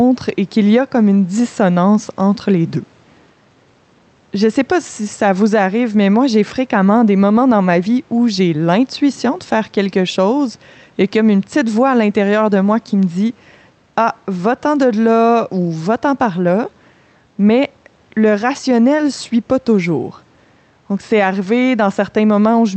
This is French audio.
et qu'il y a comme une dissonance entre les deux. Je ne sais pas si ça vous arrive, mais moi j'ai fréquemment des moments dans ma vie où j'ai l'intuition de faire quelque chose et comme une petite voix à l'intérieur de moi qui me dit ah, votant de là ou votant par là, mais le rationnel suit pas toujours. Donc, c'est arrivé dans certains moments où je